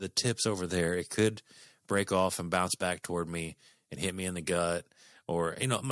the tips over there, it could break off and bounce back toward me and hit me in the gut. Or, you know, my